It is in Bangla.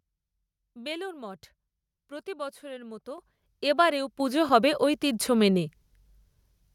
বেলুড় মঠ, প্রতি বছরের মতো এ বারেও পুজো হবে ঐতিহ্য মেনে